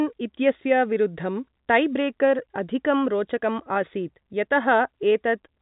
इत्यस्य विरुद्धं टैब्रेकर् अधिकं रोचकम् आसीत्, यतः एतत्